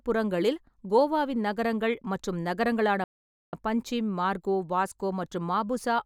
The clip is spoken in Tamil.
நகர்ப்புறங்களில், கோவாவின் நகரங்கள் மற்றும் நகரங்களான பஞ்சிம், மார்கோ, வாஸ்கோ மற்றும் மாபுசா